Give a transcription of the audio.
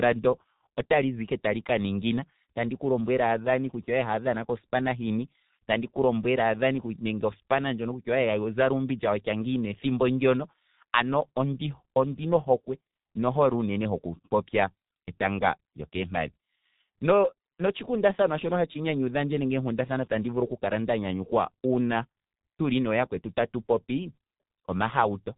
ndo, otalizi ike tali kaningina, tandi ku lombwele aadhani kutya ohaa dhana kospana hini tandi kulombwele aadhani nenge ospana ndjono kutya ohali hahi zala uumbindja watya ngiini, ethimbo ndyono, ano ondi ondino hokwe nohole uunene hoku popya etanga lyokeempadhi, no- notshi kundathanwa shono hatshi nyanyudha ndje nenge eenkundathana tandi vulu okukala nda nyanyukwa uuna tuli naya kwetu tatu popi, omahauto